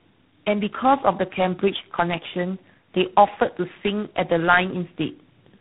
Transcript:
and because of the Cambridge connection they offered to sing at the lying in state